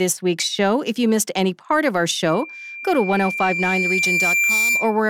this week's show. If you missed any part of our show, go to 1059theregion.com or wherever